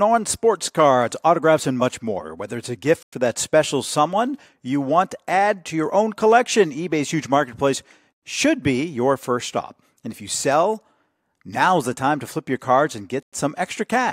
non sports cards, autographs, and much more. Whether it's a gift for that special someone you want to add to your own collection, eBay's huge marketplace should be your first stop. And if you sell, now's the time to flip your cards and get some extra cash.